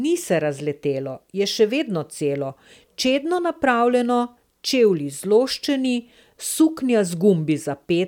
Ni se razletelo, je še vedno celo, čedno napravljeno, čevlji zloščeni, suknja z gumbi zapeta,